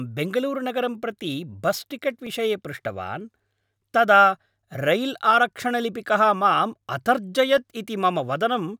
बेङ्गलूरुनगरं प्रति बस्टिकेट् विषये पृष्टवान् तदा रैल्आरक्षणलिपिकः माम् अतर्जयत् इति मम वदनं